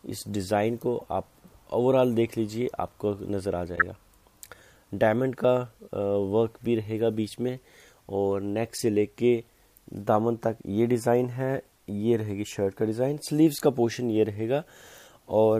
इस डिज़ाइन को आप ओवरऑल देख लीजिए आपको नज़र आ जाएगा डायमंड का वर्क भी रहेगा बीच में और नेक से लेके दामन तक ये डिज़ाइन है ये रहेगी शर्ट का डिज़ाइन स्लीव्स का पोर्शन ये रहेगा और